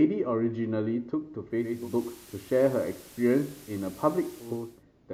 lady originally took to Facebook to share her experience in a public post